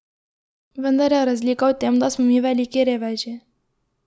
Vendar je razlika v tem, da smo mi veliki reveži...